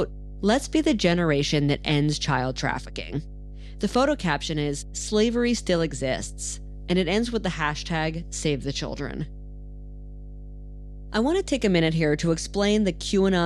Let's be the generation that ends child trafficking. The photo caption is Slavery still exists and it ends with the hashtag Save the Children. I want to take a minute here to explain the QAnon